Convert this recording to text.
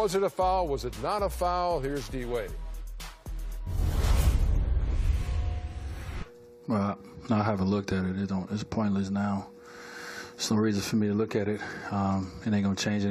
it a foul? Was it not a foul? Here's D-Wade. Well, I haven't looked at it. It don't. It's pointless now. There's no reason for me to look at it. Um, it ain't gonna change